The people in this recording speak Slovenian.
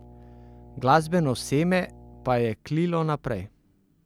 Glasbeno seme pa je klilo naprej.